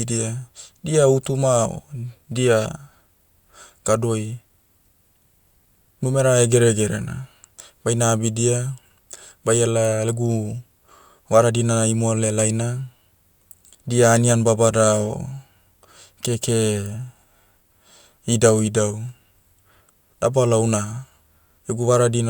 dia hutuma o, dia, gadoi, numera hegeregerena. Baina abidia, baiala lagu, vara dinana imoale laina. Dia anian babada o, keke, idauidau. Dabalao una, egu vara dinana